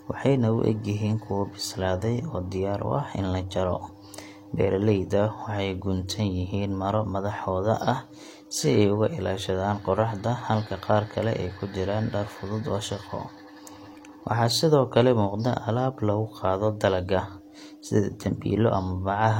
waxayna u egyihiin kuwo bislaaday oo diyaar u ah in la jaro. Beeraleyda qaar waxay guntan yihiin maro madaxooda ah si ay uga ilaashadaan qoraxda, halka qaar kale ay ku jiraan dhar fudud oo shaqo. Waxaa sidoo kale muuqda alaab lagu qaado dalagga, sida dambiilo ama bacaha